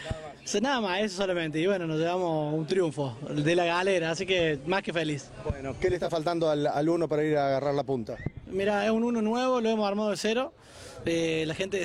Nada más, eso solamente. Y bueno, nos llevamos un triunfo de la galera, así que más que feliz. Bueno, ¿qué le está faltando al, uno para ir a agarrar la punta? Mira, es un uno nuevo, lo hemos armado de cero. Eh, la gente de